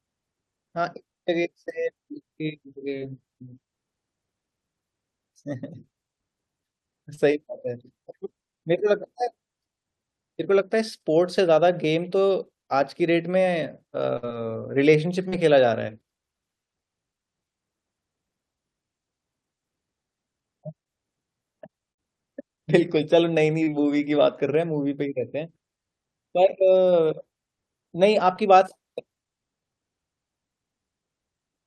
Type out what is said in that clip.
हाँ एक जगह से एक जगह सही बात है मेरे को लगता है मेरे को लगता है स्पोर्ट्स से ज्यादा गेम तो आज की डेट में रिलेशनशिप में खेला जा रहा है बिल्कुल चलो नई नई मूवी की बात कर रहे हैं मूवी पे ही रहते हैं पर अ, नहीं आपकी बात